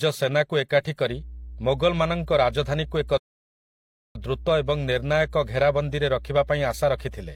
ସେନାକୁ ଏକାଠି କରି ମୋଗଲମାନଙ୍କ ରାଜଧାନୀକୁ ଏକ ଦ୍ରୁତ ଏବଂ ନିର୍ଣ୍ଣାୟକ ଘେରାବନ୍ଦୀରେ ରଖିବା ପାଇଁ ଆଶା ରଖିଥିଲେ ।